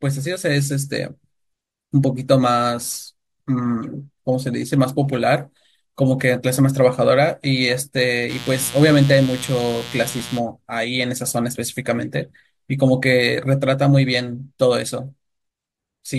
pues así, o sea, es este un poquito más, mm, ¿cómo se le dice? Más popular, como que clase más trabajadora. Y este, y pues obviamente hay mucho clasismo ahí en esa zona específicamente. Y como que retrata muy bien todo eso,